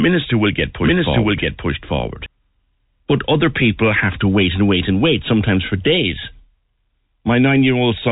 minister will get pushed forward. But other people have to wait and wait and wait, sometimes for days. My nine year old son